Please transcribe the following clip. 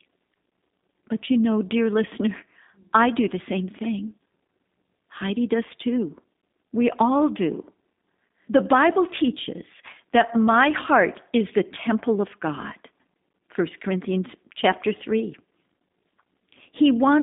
But you know, dear listener, I do the same thing. Heidi does too. We all do. The Bible teaches that my heart is the temple of God. 1 Corinthians chapter 3. He wants